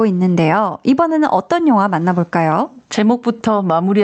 있는데요. 이번에는 어떤 영화 만나볼까요? 제목부터 마무리하는